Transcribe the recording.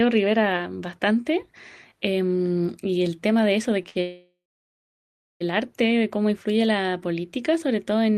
Rivera bastante, em, y el tema de eso, de que el arte, de cómo influye la política, sobre todo